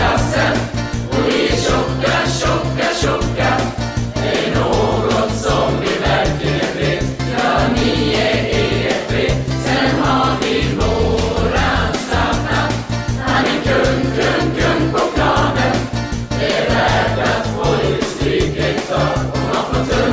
och vi är tjocka, tjocka, tjocka